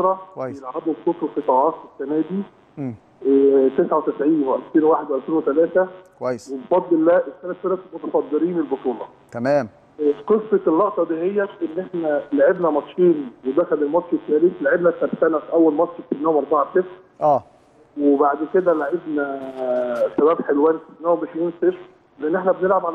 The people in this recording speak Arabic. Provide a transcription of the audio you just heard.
بيلعبوا في كل القطاعات السنه دي 99 و2001 و2003 كويس وبفضل الله الثلاث فرق متصدرين البطوله تمام إيه، قصه اللقطه هي ان احنا لعبنا ماتشين ودخل الماتش الثالث لعبنا الترسانه في اول ماتش كسبناهم 4-0 اه وبعد كده لعبنا شباب حلوان كسبناهم ب مش 0 لان احنا بنلعب على